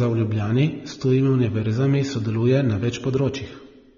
v Ljubljani s tujimi univerzami sodeluje na več področjih.